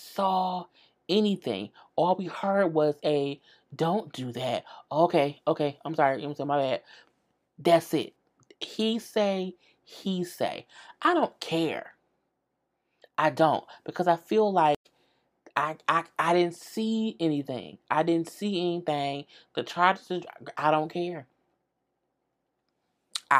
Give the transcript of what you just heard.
saw anything. All we heard was a don't do that. Okay, okay, I'm sorry, you know what I'm saying? My bad. That's it he say, he say. I don't care. I don't because I feel like I, I, I didn't see anything. I didn't see anything. The charges, I don't care. I,